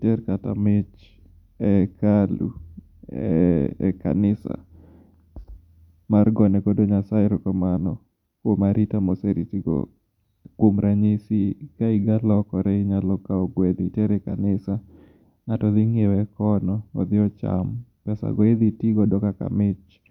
iter kata mich e hekalu e kanisa mar gone godo Nyasaye erokamano kuom arita moseritigo. Kuom ranyisi ka higa lokore inyalo kawo gweno iter e kanisa ng'ato dhi nyiewe kono odhi ocham pesago idhi ti godo kaka mich.